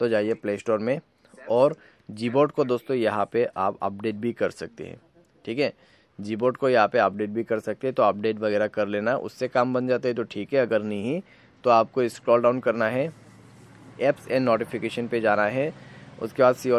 तो जाइए play store में और जीबोर्ड को दोस्तों यहाँ पे आप अपडेट भी कर सकते हैं ठीक है जीबोर्ड को यहाँ पे अपडेट भी कर सकते हैं तो अपडेट वगैरह कर लेना उससे काम बन जाता है तो ठीक है अगर नहीं तो आपको स्क्रॉल डाउन करना है ऐप्स एंड नोटिफिकेशन पे जाना है उसके बाद सी ओ